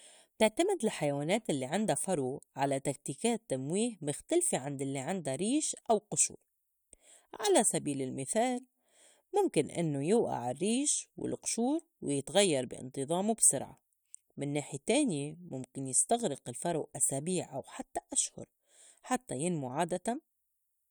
بتعتمد الحيوانات الّي عندا فرو على تكتيكات تمويه مختلفة عند الّي عندا ريش أو قشور على سبيل المثال مُمكن إنّو يوئع الرّيش والقشور ويتغيّر بي إنتظامو بسرعة، من نّاحية تانية مُمكن يستغرق الفرو أسابيع أو حتّى أشهُر حتّى ينمو، عادتاً